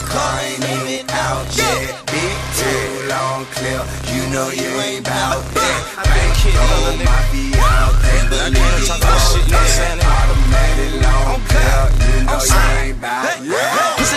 car ain't out yet. Big too long clip, you know you ain't bout that. i not talk about shit, Automatic long clip, you ain't bout that. Pussy